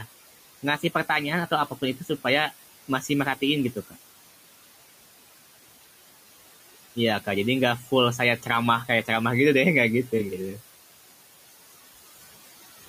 ngasih pertanyaan atau apapun itu supaya masih merhatiin gitu Kak. Iya Kak, jadi nggak full saya ceramah kayak ceramah gitu deh, nggak gitu gitu.